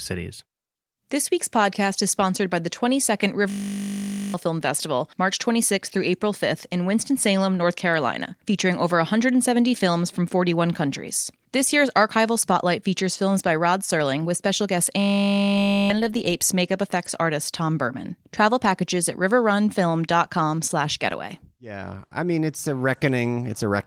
cities. This week's podcast is sponsored by the 22nd River Film Festival, March 26th through April 5th in Winston-Salem, North Carolina, featuring over 170 films from 41 countries. This year's Archival Spotlight features films by Rod Serling with special guest Anne Planet of the Apes makeup effects artist Tom Burman. Travel packages at riverrunfilm.com slash getaway. Yeah, I mean, it's a reckoning. It's a